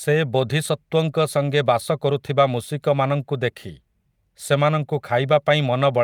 ସେ ବୋଧିସତ୍ତ୍ୱଙ୍କ ସଙ୍ଗେ ବାସ କରୁଥିବା ମୂଷିକମାନଙ୍କୁ ଦେଖି, ସେମାନଙ୍କୁ ଖାଇବା ପାଇଁ ମନ